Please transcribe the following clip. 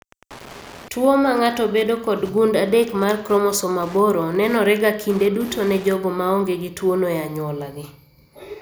Tuo mang'ato bedo kod gund adek mar kromosom aboro nenore ga kinde duto ne jogo maonge gi tuwono e anyuolagi.